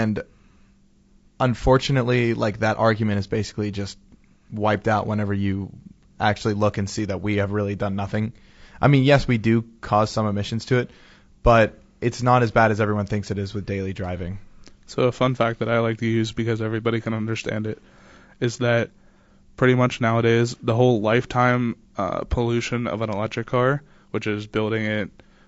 unfortunately, like that argument is basically just wiped out whenever you actually look and see that we have really done nothing I mean, yes, we do cause some emissions to it, but it's not as bad as everyone thinks it is with daily driving. So, a fun fact that I like to use because everybody can understand it is that pretty much nowadays the whole lifetime uh, pollution of an electric car, which is building it,